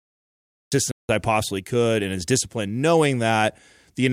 keep, consistent I possibly could, and as disciplined, knowing that the